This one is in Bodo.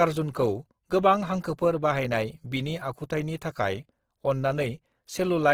नागार्जुनखौ गोबां हांखोफोर बाहायनाय बिनि आखुथायनि थाखाय अन्नानै 'सेलुलॉयड